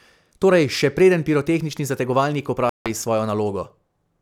Torej, še preden pirotehnični zategovalnik opravi svojo nalogo.